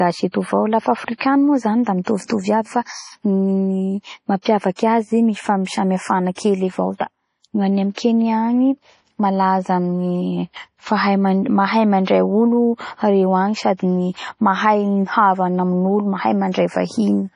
eto avao fa gny mapiavaky azy ny fapy samihafana kely avao da ny amy kenya agny malaza amy fahay mahay mandray olo reo agny sady mahay mihava amy olo mahay mandray vahiny